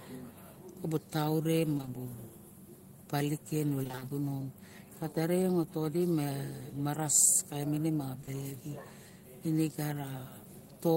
kainabu tau ren palik ken moxo lagunon tata rei ine gata